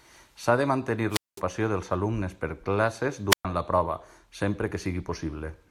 S'ha de mantenir l'agrupació dels alumnes per classes durant la prova, sempre que sigui possible.